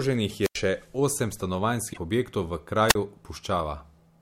Ogroženih še osem stanovanjskih objektov v kraju Puščava.